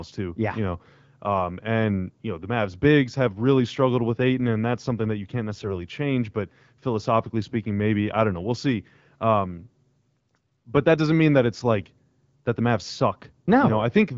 too. Yeah. you know, um, and you know the Mavs bigs have really struggled with Ayton, and that's something that you can't necessarily change. But philosophically speaking, maybe I don't know. We'll see. Um, but that doesn't mean that it's like that the Mavs suck. No. you know, I think